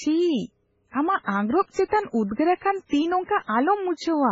ᱪᱷᱤ, ᱟᱢᱟᱜ ᱟᱸᱜᱨᱚᱯ ᱪᱮᱛᱟᱱ ᱩᱫᱜᱟᱹᱨᱟᱠᱟᱱ ᱛᱤ ᱱᱚᱝᱠᱟ ᱟᱞᱚᱢ ᱢᱩᱪᱷᱟᱹᱣᱟ